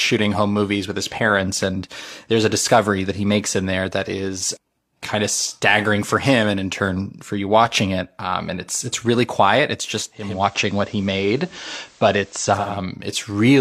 shooting home movies with his parents, and there's a discovery that he makes in there that is kind of staggering for him and in turn for you watching it um, and it's it's really quiet it's just him watching what he made but it's um, it's really